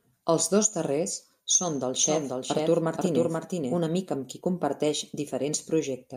Els dos darrers són del xef Artur Martínez, un amic amb qui comparteix diferents projectes.